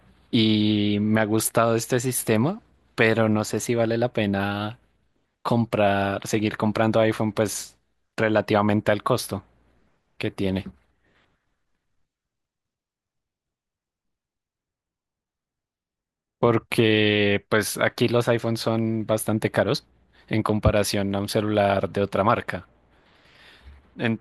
y me ha gustado este sistema, pero no sé si vale la pena comprar, seguir comprando iPhone, pues relativamente al costo que tiene. Porque pues aquí los iPhones son bastante caros en comparación a un celular de otra marca.